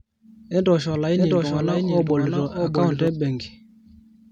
entoosh olaini iltungana lobolito account e benki